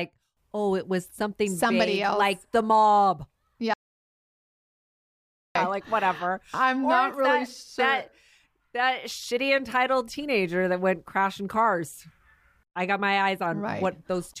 oh, it was something somebody big, else, like the mob. Yeah, yeah, like whatever. I'm or not really that, sure. That, that shitty entitled teenager that went crashing cars. I got my eyes on right. what those